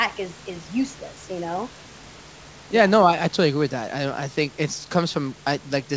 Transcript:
tech is is useless you know yeah no i, I totally agree with that i, I think it comes from I, like this